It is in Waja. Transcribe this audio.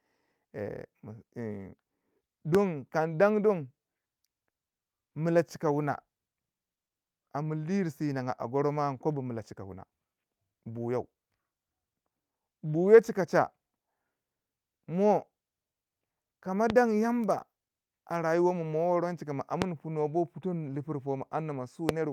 min nyi don kan dan don milahika wuna a mili yiri siyi ninga a gorou buyou in kobo mila chika wuna buyou buyou chika cha mo ka ma dangi yamba a rayuwa mo wu mo worong chika mo amun pu nuwa bo putur lipira anda mo su ner wu